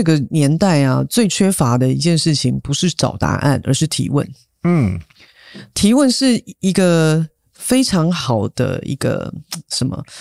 个年代啊，最缺乏的一件事情不是找答案，而是提问，嗯，提问是一个非常好的一个什么